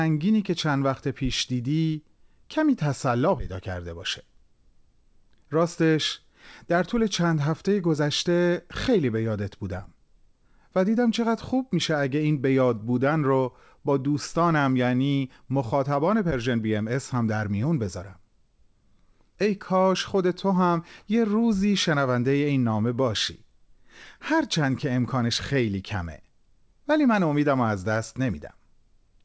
سنگینی که چند وقت پیش دیدی کمی تسلا پیدا کرده باشه راستش در طول چند هفته گذشته خیلی به یادت بودم و دیدم چقدر خوب میشه اگه این به یاد بودن رو با دوستانم یعنی مخاطبان پرژن بی ام اس هم در میون بذارم ای کاش خود تو هم یه روزی شنونده این نامه باشی هرچند که امکانش خیلی کمه ولی من امیدم از دست نمیدم